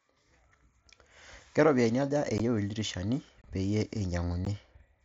Ke irpoyiani aja eyiu ildirishani peyie iny'ang'uni?